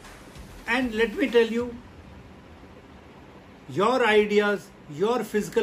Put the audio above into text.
And let me tell you, your ideas, your physical